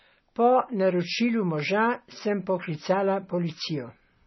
Po naročilu moža sem poklicala policijo.